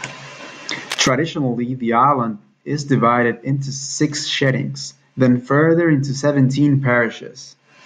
Traditionally the Island is divided into six sheadings, then further into seventeen parishes.